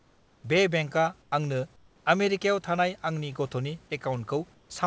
बे बेंकआ आंनो आमेरिकायाव थानाय आंनि गथ'नि एकाउन्टखौ